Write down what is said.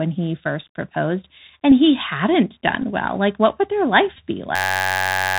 when he first proposed and he hadn't done well, like what would their life be like?